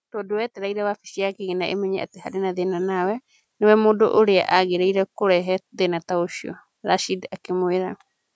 Tondũ wetereire wabici ya kĩgĩna ĩmenye atĩ harĩ na thĩna na we nĩ we mũndũ ũrĩa agĩrĩire kũrehe thĩna ta ũcio, Rashid akĩmũĩra.